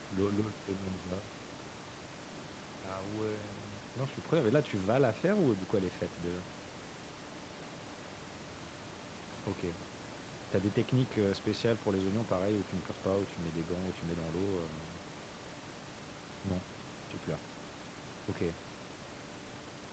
Lo- lo- L'oignonza. Ah ouais. Non, je suis preneur. Mais là, tu vas la faire ou du coup, elle est faite déjà? Ok. T'as des techniques euh, spéciales pour les oignons, pareil, où tu ne pleures pas, où tu mets des gants, où tu mets dans l'eau. euh, Non, tu pleures. Ok.